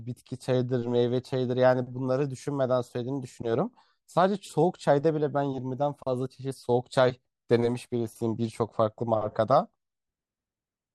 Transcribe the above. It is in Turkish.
bitki çayıdır, meyve çayıdır yani bunları düşünmeden söylediğini düşünüyorum. Sadece soğuk çayda bile ben 20'den fazla çeşit soğuk çay denemiş birisiyim birçok farklı markada.